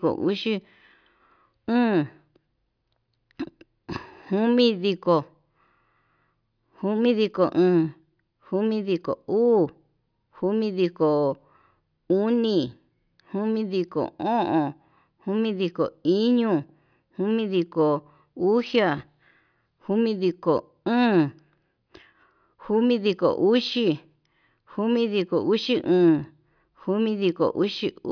uxi o'on, jomi ndiko, jomi diko oon, jomidiko uu, jumidiko oni, jomidiko, komi, jomidiko o'on, jomidiko uxea komidiko óón, jomidiko uxi, jomidiko uxi oon, jomidiko uxi